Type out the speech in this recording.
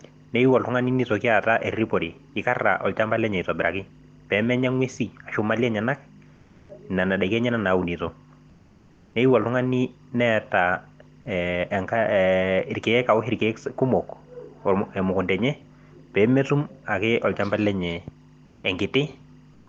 , neyieu oltungani nitoki aata eripore , ikara olchamba lenye aitobiraki pemenya ingwesi nena daiki enyenak naunito , neyieu oltungani neeta aosh irkiek kumok nemetum olchamba lenye enkiti